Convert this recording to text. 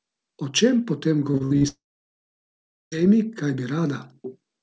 O čem potem govori Povej mi, kaj bi rada?